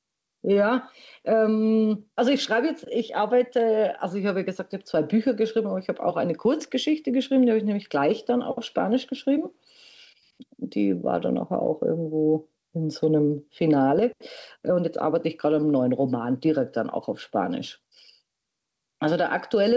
Ja, ähm, also ich schreibe jetzt, ich arbeite, also ich habe ja gesagt, ich habe zwei Bücher geschrieben, aber ich habe auch eine Kurzgeschichte geschrieben, die habe ich nämlich gleich dann auf Spanisch geschrieben. Die war dann nachher auch irgendwo in so einem Finale. Und jetzt arbeite ich gerade am neuen Roman, direkt dann auch auf Spanisch. Also der aktuelle